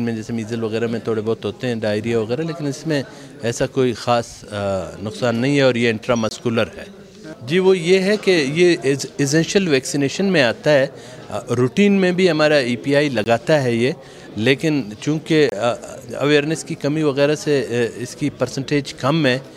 میں جیسے میزل وغیرہ میں تھوڑے بہت ہوتے ہیں ڈائریا وغیرہ لیکن اس میں ایسا کوئی خاص نقصان نہیں ہے اور یہ انٹرا مسکولر ہے جی وہ یہ ہے کہ یہ ایزنشل ویکسینیشن میں آتا ہے روٹین میں بھی ہمارا ای پی آئی لگاتا ہے یہ لیکن چونکہ اویئرنیس کی کمی وغیرہ سے اس کی پرسنٹیج کم ہے